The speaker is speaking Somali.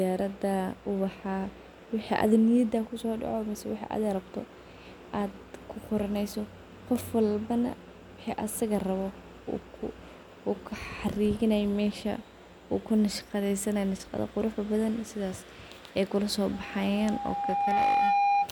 diyarada, uwaxa waxa adhin niyada kusodoco ama waxa adhi rabto aad kuqoronayso qoof walba na waxa isaga rawo oo uxariqanayo mesha oo ku nashagadhesanayo nashagada quruxdo badhan sidhaas ay kulusobaxayan